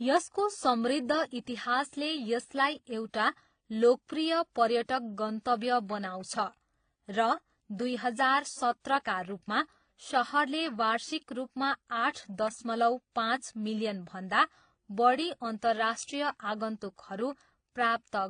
यसको समृद्ध इतिहासले यसलाई एउटा लोकप्रिय पर्यटक गन्तव्य बनाउँछ र दुई हजार सत्रका रूपमा, सहरले वार्षिक रूपमा आठ दशमलव पाँच मिलियनभन्दा बढी अन्तर्राष्ट्रिय आगन्तुकहरू प्राप्त